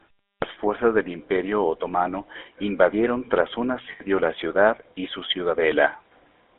Las fuerzas del Imperio Otomano invadieron tras un asedio la ciudad y su ciudadela.